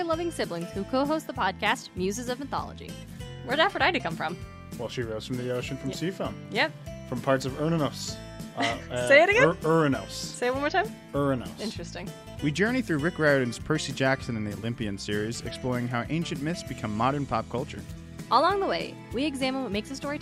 loving siblings who co host the podcast Muses of Mythology. Where'd Aphrodite come from? Well, she rose from the ocean from yeah. sea foam. Yep. From parts of Uranos. Uh, Say uh, it again? Ur- Uranos. Say it one more time? Uranos. Interesting. We journey through Rick Riordan's Percy Jackson and the Olympian series, exploring how ancient myths become modern pop culture. Along the way, we examine what makes a story